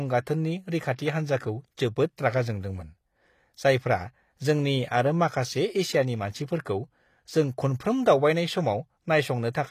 गाथोननि रैखाथि हान्जाखौ जोबोद रागा जोंदोंमोन, जायफ्रा जोंनि आरो माखासे एसियानि मानसिफोरखौ जों खुनफ्रोम दावबायनाय समाव नायसंनो थाखाय